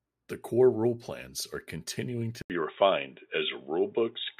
The core rule plans are continuing to be refined as rule books